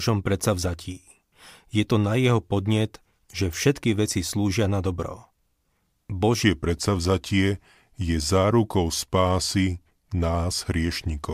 predsavzatí. Je to na jeho podnet, že všetky veci slúžia na dobro. Božie predsavzatie je zárukou spásy nás hriešnikov.